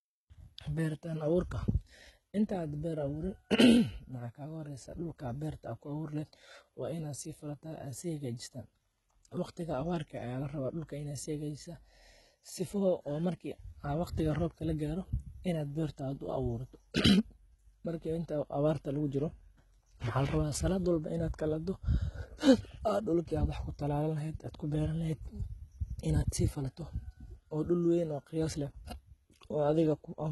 Bertan aburka, intaa beer aburin waxaa kaga horeysaa dulka beerta ku aburi leheed wain aad si falataa oo aad si hagajisataa, waqtiga awarkaa aya larawa in aad dulka sihagatiso, sifo marki waqtiga robka lagaro in aad beerta u aburto, marka inta abartaa lagu jiro maxaa larawa salaad walbo in aad kalahda, aa dulki aad wax ku talalan laheed in aad si falato, oo dull wen o qiyas leh oo athiga ku